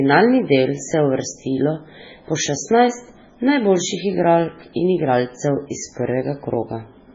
finalni del se je uvrstilo po šestnajst najboljših igralk in igralcev iz prvega kroga.